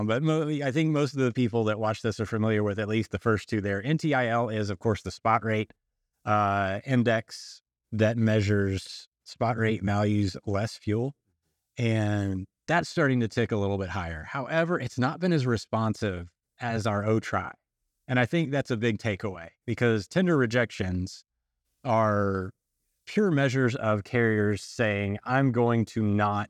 But mo- I think most of the people that watch this are familiar with at least the first two there. NTIL is, of course, the spot rate uh, index that measures spot rate values less fuel. And that's starting to tick a little bit higher. However, it's not been as responsive as our OTRI. And I think that's a big takeaway because tender rejections are pure measures of carriers saying, I'm going to not